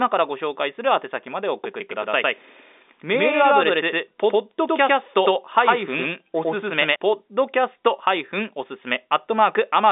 今からご紹介する宛先まで送ってくださいメールアドレスポッドキャストおすすめポッドキャストおすすめアットマーク